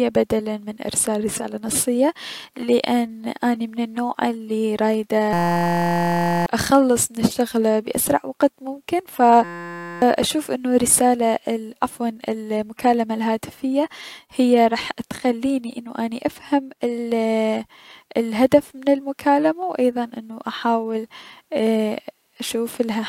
بدلا من ارسال رسالة نصية لأن اني اي- من النوع الي رايدة اخلص من الشغلة بأسرع وقت ممكن ف اي- اشوف انو رسالة العفوا- المكالمة الهاتفية هي راح تخليني انو اني افهم ال اي- الهدف من المكالمة و ايضا احاول اي- انو اشوفلها